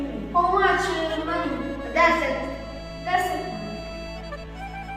umir. Pomač mani. Deset. Deset.